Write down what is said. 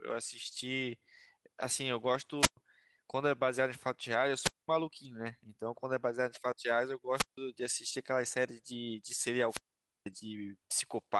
eu assisti, assim, eu gosto quando é baseado em fatos reais, eu maluquinho, né? Então, quando é baseado em fatos reais, eu gosto de assistir aquelas séries de, de serial de psicopata,